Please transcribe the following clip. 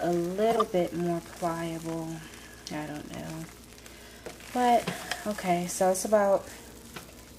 a little bit more pliable. I don't know. But Okay, so it's about